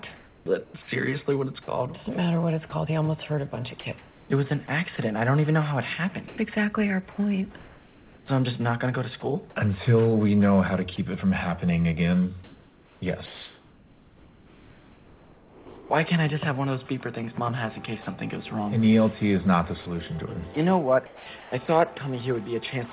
Is that seriously what it's called? Doesn't matter what it's called. He almost hurt a bunch of kids. It was an accident. I don't even know how it happened. That's exactly our point. So I'm just not going to go to school? Until we know how to keep it from happening again, yes. Why can't I just have one of those beeper things mom has in case something goes wrong? An ELT is not the solution to it. You know what? I thought coming here would be a chance to